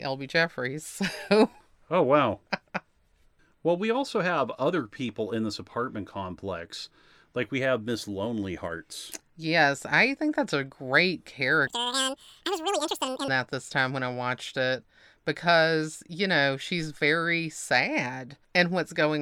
LB Jefferies. So Oh wow. well, we also have other people in this apartment complex. Like we have Miss Lonely Hearts. Yes, I think that's a great character and I was really interested in, in that this time when I watched it because, you know, she's very sad and what's going